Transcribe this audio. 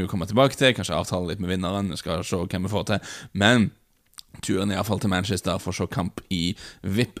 vi jo komme tilbake til, kanskje avtale litt med vinneren, vi skal se hvem vi får til. Men turen iallfall til Manchester for å se kamp i